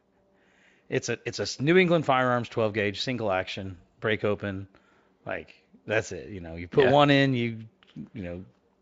it's a it's a New England Firearms 12 gauge single action break open, like that's it. You know, you put yeah. one in, you you know,